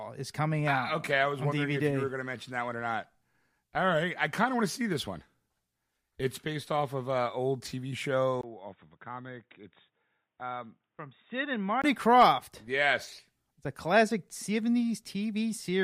is coming ah, out. Uh, okay, I was wondering DVD. if you were going to mention that one or not. All right, I kind of want to see this one. It's based off of an old TV show, off of a comic. It's um, from Sid and Marty Krofft. Yes, it's a classic '70s TV